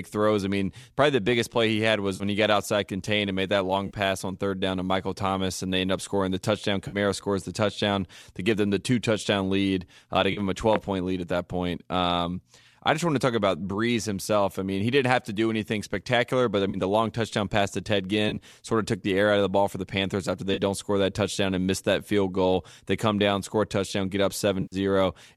throws. I mean, probably the biggest play he had was when he got outside contained and made that long pass on third down to Michael Thomas, and they end up scoring the touchdown. Kamara scores the touchdown to give them the two touchdown lead, uh, to give them a twelve point lead at that point. Um, I just want to talk about Brees himself. I mean, he didn't have to do anything spectacular, but I mean, the long touchdown pass to Ted Ginn sort of took the air out of the ball for the Panthers after they don't score that touchdown and miss that field goal. They come down, score a touchdown, get up seven zero.